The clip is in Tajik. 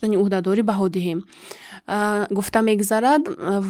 шудани уҳдадорӣ баҳо диҳем гуфта мегзарад